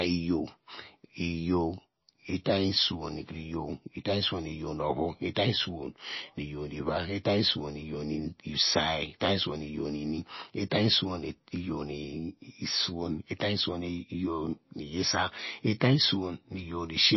iyow, iyow, itany suwon nu kro iyow, itany suwon nu iyow nu ovu, itany suwon nu iyow nu ivi, itany suwon nu iyow nu sioy, itany suwon nu iyow nu ini, itany suwon nu iyhow nu sduwon, itany suwon nu iyow nu yisa, itany suwon nu iyow nu